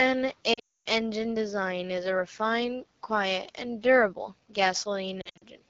A engine design is a refined, quiet and durable gasoline engine.